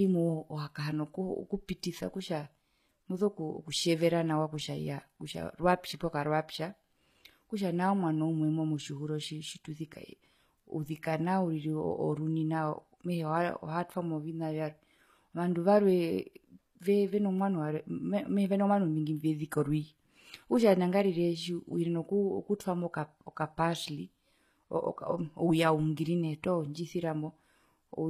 Irimwe uhakahana oku okupitisa okutja moso kutjevera nawa kutja yaa rwapyi poo karwapya okutja nao mwano umwe imwi motjihuro tjituzika uzika nao uriri oruni nao mehee ohaa ohatwamo vina vyarwe, ovandu varwe veno mwano warwe mehee veno mwano mingi mbuvezika orwiihi okutja nangarire uyenena oku okutwamo kaparsley ouyao oungirine toho ndjisira mbo,